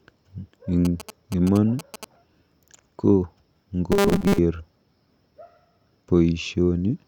Eng iman ko ngooker boisioni